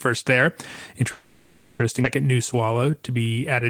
first there. Interestingly, second new swallow to be added